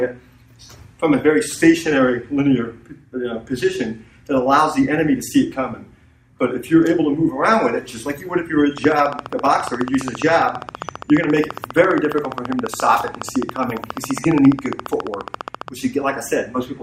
it from a very stationary linear you know, position that allows the enemy to see it coming. But if you're able to move around with it, just like you would if you were a jab, a boxer using a jab, you're going to make it very difficult for him to stop it and see it coming because he's going to need good footwork which you get, like I said, most people